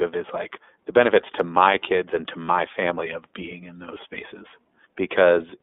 of is like the benefits to my kids and to my family of being in those spaces, because